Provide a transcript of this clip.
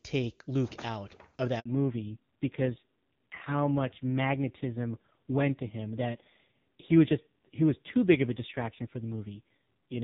take Luke out of that movie because how much magnetism went to him that he was just he was too big of a distraction for the movie, you